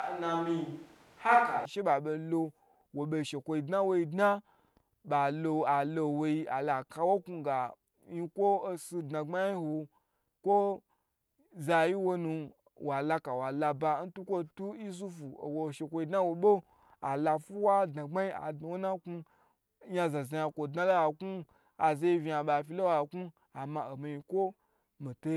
nna miyi haka she ba boi lo wo bei shekwo dna woi dna ba lo ailo nwoi akawo knu ga yinko osu dnagbmayin ho, ko za yi wonu walaka wala ba n tukwo tun yusufu nwo shekwo dna wo bo ala fuwa dnagbmaya a dna w nnakun, yan zna zna yan kwo dna lo ha knu, a zayu vna yan ba dna lo hakun ama omiyin kwo gye.